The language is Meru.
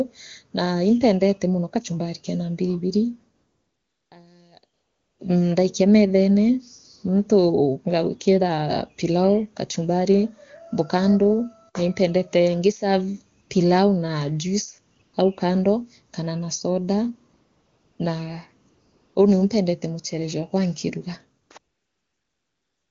naa impendete mono kachumbari kena mbiribili aah mmh ndaikia meethene muntu ngagwikiraa pilau kachumbari mbukandu na impendete ngisere pilau na njuis au kando kana na soda naa uu niu mpendete muchere jwakwa nkirugaa.